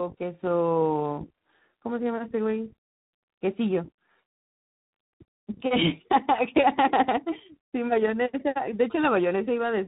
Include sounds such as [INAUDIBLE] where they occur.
queso, ¿cómo se llama este güey? Quesillo. Que- [LAUGHS] Sí, mayonesa. De hecho, la mayonesa iba desde